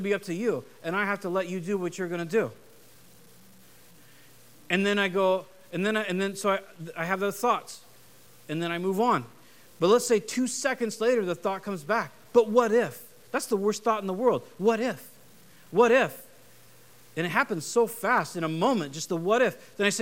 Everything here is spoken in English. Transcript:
be up to you. And I have to let you do what you're going to do. And then I go, and then, I, and then so I, I have those thoughts, and then I move on. But let's say two seconds later, the thought comes back. But what if? That's the worst thought in the world. What if? What if? And it happens so fast in a moment, just the what if. Then I say,